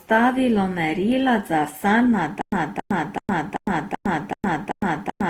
postavilo merila za vsa nadaljnja